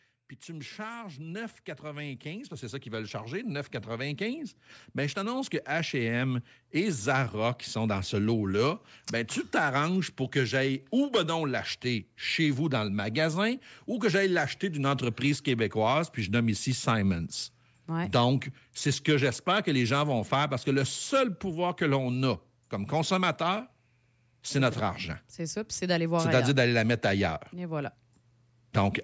puis tu me charges 9,95, parce que c'est ça qu'ils veulent charger, 9,95, Mais ben, je t'annonce que H&M et Zara, qui sont dans ce lot-là, ben tu t'arranges pour que j'aille ou ben non l'acheter chez vous dans le magasin, ou que j'aille l'acheter d'une entreprise québécoise, puis je nomme ici Simons. Donc, c'est ce que j'espère que les gens vont faire, parce que le seul pouvoir que l'on a comme consommateur, c'est notre argent. C'est ça, puis c'est d'aller voir. C'est-à-dire d'aller la mettre ailleurs. Et voilà. Donc,